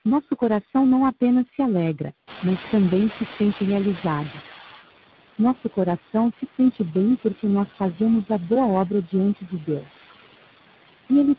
nosso coração não apenas se alegra, mas também se sente realizado. Nosso coração se sente bem porque nós fazemos a boa obra diante de Deus. E ele